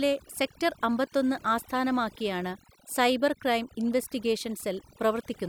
Sector അമ്പത്തൊന്ന് ആസ്ഥാനമാക്കിയാണ് cyber crime investigation cell പ്രവർത്തിക്കുന്നത്.